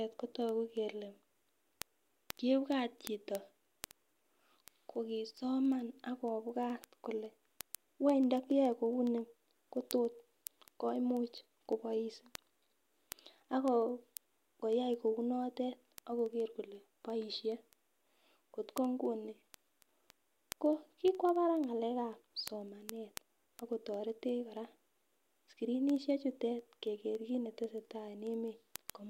kotoku kele kobwa chito kokisomen ak kobwat kole want ndokiyoe kouni Kotor komuch konoi Si kotko nguni kobwo barak ngaleb somanet ak kotoretech koraa scriniahek chutet kigeer kit netesetai en emet komugul.